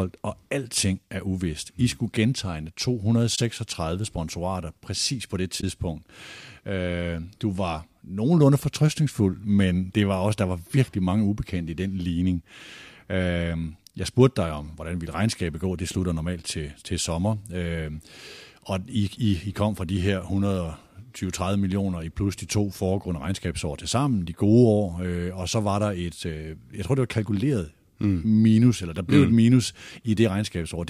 og alting er uvist. I skulle gentegne 236 sponsorater præcis på det tidspunkt. Øh, du var nogenlunde fortrøstningsfuld, men det var også, der var virkelig mange ubekendte i den ligning. Øh, jeg spurgte dig om, hvordan ville regnskabet gå, det slutter normalt til, til sommer. Øh, og I, I, I kom fra de her 100 20-30 millioner i plus de to foregående regnskabsår til sammen, de gode år, øh, og så var der et, øh, jeg tror det var kalkuleret mm. minus, eller der blev mm. et minus i det regnskabsår.